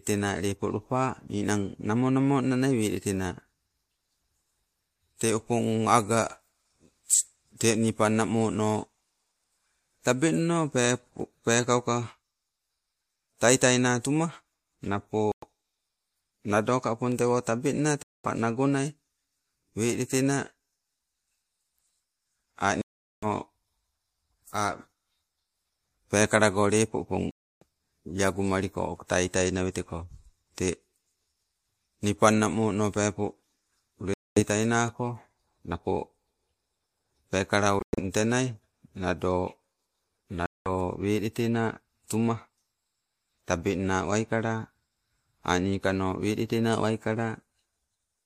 wektena lepo lopa, ninang namo, namo nna nai weletena. Tee opong aggae, te nii panna mono, tabengno peepo, peekauka taitai naa tuma napo ka opong tewo tabeng naa nagonai, weletena. A' nikano, a peekalago lepo opong, iagumaliko taitai naweteko. Tee nii pannamono peepo ule taitai nako, napo peekala oleng tenia, nado, nado weletena tuma. Tabengna waikala anikanno weletena waika.